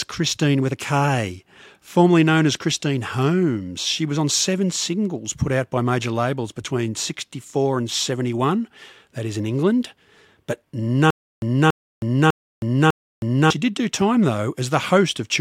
Christine with a K, formerly known as Christine Holmes. She was on seven singles put out by major labels between 64 and 71, that is in England, but none She did do time, though, as the host of